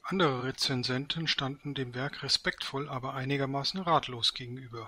Andere Rezensenten standen dem Werk „respektvoll, aber einigermaßen ratlos“ gegenüber.